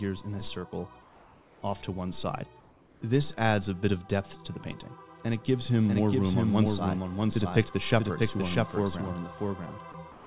in a circle off to one side. This adds a bit of depth to the painting, and it gives him more room on one side to depict the shepherds who are in the foreground.